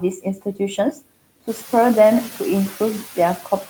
these institutions to spur them to improve their corporate